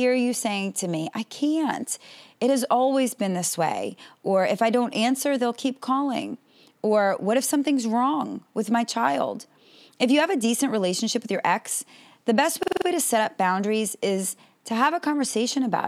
you saying to me, I can't. It has always been this way. Or if I don't answer, they'll keep calling. Or what if something's wrong with my child? If you have a decent relationship with your ex, the best way to set up boundaries is to have a conversation about